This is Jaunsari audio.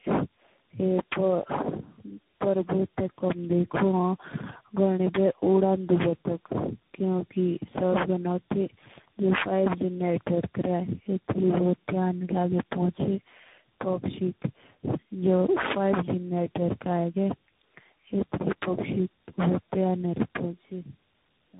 लगी।